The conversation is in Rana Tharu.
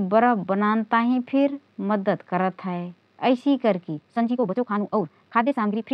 बरफ बनान ताहिँ फिर मदत करत हए । ऐसि करके सन्झीको बचो खानु और खाद्य सामग्री